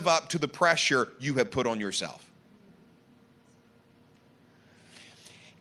up to the pressure you have put on yourself?